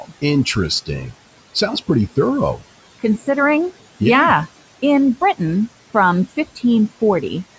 Interesting. Sounds pretty thorough. Considering? Yeah. yeah. In Britain, from 1540,